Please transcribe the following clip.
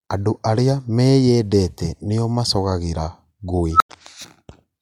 Andũ arĩa meendete nĩo macogagĩra ngũĩ